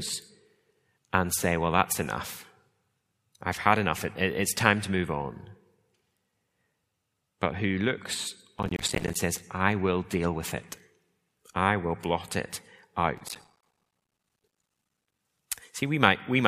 and say, well, that's enough. I've had enough. It, it, it's time to move on. But who looks on your sin and says, I will deal with it, I will blot it out. See, we might, we